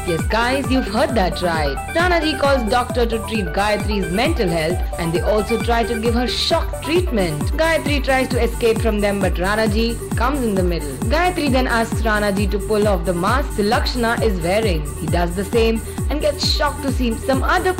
Yes, guys, you've heard that right. Nanaji calls doctor to treat Gayatri's mental health and they also try to give her shock treatment. Gayatri tries to escape from them but Ranaji comes in the middle. Gayatri then asks Ranaji to pull off the mask Sulakshana is wearing. He does the same and gets shocked to see some other